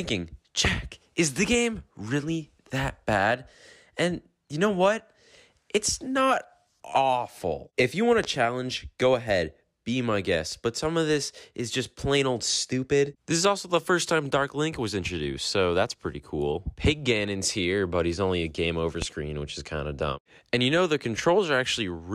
thinking. Jack, is the game really that bad? And you know what? It's not awful. If you want a challenge, go ahead be my guest. But some of this is just plain old stupid. This is also the first time Dark Link was introduced, so that's pretty cool. Pig Ganon's here, but he's only a game over screen, which is kind of dumb. And you know, the controls are actually really